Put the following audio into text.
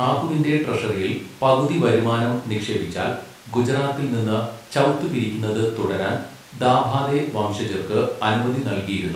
ഷാഹുവിന്റെ ട്രഷറിയിൽ പകുതി വരുമാനം നിക്ഷേപിച്ചാൽ ഗുജറാത്തിൽ നിന്ന് ചൗത്ത് പിരിക്കുന്നത് തുടരാൻ ദാഭാദെ വംശജർക്ക് അനുമതി നൽകിയിരുന്നു.